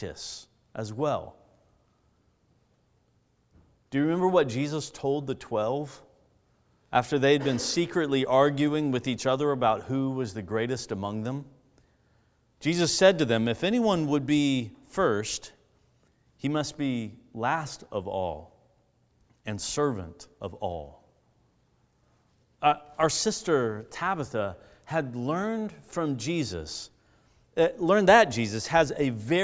as well. Do you remember what Jesus told the 12 after they'd been secretly arguing with each other about who was the greatest among them? Jesus said to them, If anyone would be first, he must be last of all and servant of all. Uh, our sister Tabitha had learned from Jesus, uh, learned that Jesus has a very